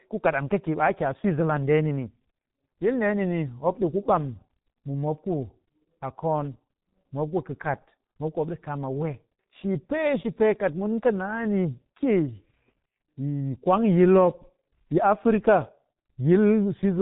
ku kat an kɨ ki, ɓe a ki a switzerland ndeeni ni. Yil ndeeni ni, mop ɗi ku ɓam mu mop ku a koon, mop ku kɨkat, mop ku mop ɗi kam a we. Shipee shipee kat mun kɨ naa ni ki yi kwang yil mop, yi afrika, yil switzerland